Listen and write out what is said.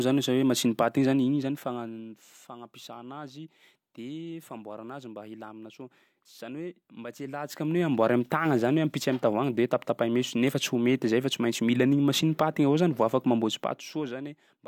zany zao hoe machine paty igny zany, igny zany fagnan- fagnapisahana azy de famboara anazy mba hilamina soa. Zany hoe mba tsy hialantsika amin'ny hoe amboary am'tagna zany hoe apitsy am'tavoahangy de tapatapahy meso nefa tsy ho mety izay fa tsy maintsy mila an'igny machine paty igny avao zany vao afaky mamboatsy paty soa zany e mba